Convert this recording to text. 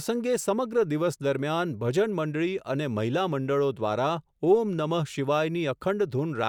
પ્રસંગે સમગ્ર દિવસ દરમિયાન, ભજન મંડળી અને મહિલા મંડળો દ્વારા, ઓમ નમઃ શિવાયની અખંડ ધૂન